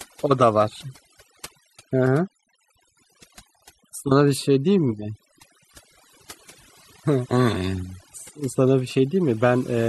O da var. Hı hı. Sana bir şey diyeyim mi? Sana bir şey diyeyim mi? Ben e,